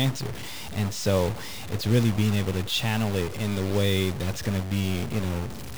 answer, and so it's really being able to channel it in the way that's going to be you know